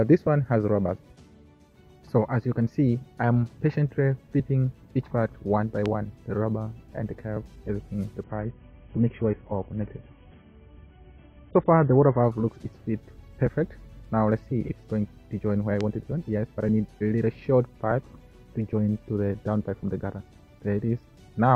this one has rubber. So as you can see, I'm patiently fitting each part one by one, the rubber and the curve, everything, the pipe, to make sure it's all connected. So far, the water valve looks it's fit perfect. Now let's see it's going to join where I want it to join. Yes, but I need a little short pipe to join to the down from the gutter. There it is. Now